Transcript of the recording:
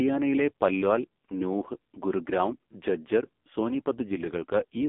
ഹരിയാനയിലെ പല്വാൽ, നൂഹ്, ഗുരുഗ്രാം, ഝജ്ജർ, സോനീപത് ജില്ലകൾക്ക് ഈ